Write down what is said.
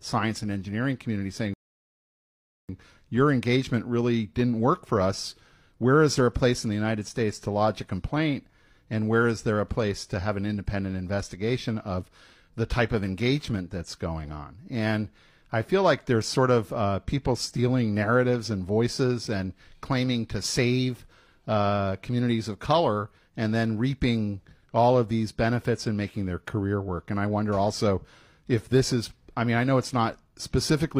science and engineering community saying, Your engagement really didn't work for us. Where is there a place in the United States to lodge a complaint? And where is there a place to have an independent investigation of the type of engagement that's going on? And I feel like there's sort of uh, people stealing narratives and voices and claiming to save uh, communities of color and then reaping all of these benefits and making their career work. And I wonder also if this is, I mean, I know it's not specifically